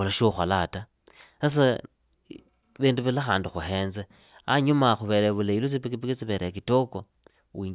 shiukholaa ta. Sasa vindu vila khandi khuhenze. Hanyumaaha khuvelee vulahi lwa tsipikipiki tsivelee kitoko.